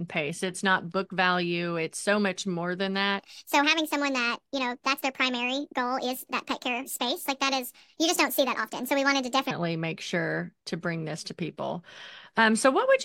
and paste, it's not book value, it's so much more than that. So having someone that you know that's their primary goal is that pet care space like that is you just don't see that often so we wanted to definitely make sure to bring this to people um, so what would